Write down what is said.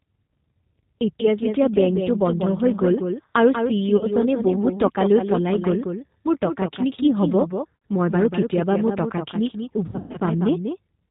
এতিয়া যেতিয়া বেংকটো বন্ধ হৈ গ'ল আৰু চি ই জনে বহুত টকা লৈ পলাই গ'ল মোৰ টকাখিনি কি হ'ব? মই বাৰু কেতিয়াবা মোৰ টকাখিনি উভতাই পামনে?